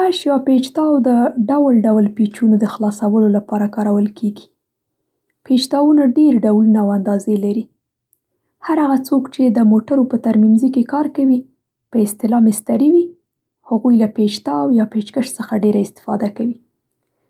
یا پېچ تاو د ډول ډول پېچونو د خلاصولو لپاره کارول کېږي. پېچ تاوونه ډېر ډولونه او اندازې لري. هر هغه څوک چې د موټرو په ترمیم ځي کې کار کوي په اصطلاح مستري وي هغوی له پېچ تاو یا پېچ کش څخه ډېره استفاده کوي.